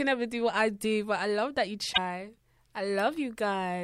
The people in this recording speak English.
never do what I do, but I love that you try. I love you guys.